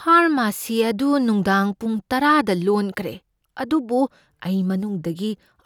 pharmacy ꯑꯗꯨ ꯅꯨꯡꯗꯥꯡ ꯄꯨꯡ ꯇꯔꯥꯗ ꯂꯣꯟꯈ꯭ꯔꯦ, ꯑꯗꯨꯕꯨ ꯑꯩ ꯃꯅꯨꯡꯗꯒꯤ